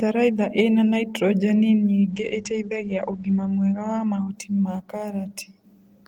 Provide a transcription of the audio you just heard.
Bataraitha ĩna naitorogeni nyingĩ ĩteithagia ũgima mwega wa mahuti makarati.